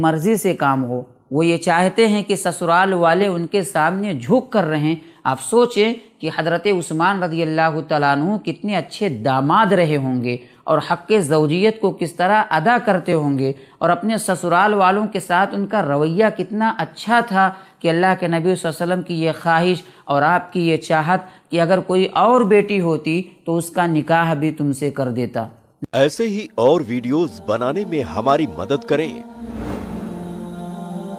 मर्ज़ी से काम हो वो ये चाहते हैं कि ससुराल वाले उनके सामने झुक कर रहें आप सोचें कि हज़रत उस्मान रदी अल्लाह तु कितने अच्छे दामाद रहे होंगे और हक़ जवजियत को किस तरह अदा करते होंगे और अपने ससुराल वालों के साथ उनका रवैया कितना अच्छा था कि अल्लाह के नबी वसम की ये ख्वाहिश और आपकी ये चाहत कि अगर कोई और बेटी होती तो उसका निकाह भी तुमसे कर देता ऐसे ही और वीडियोस बनाने में हमारी मदद करें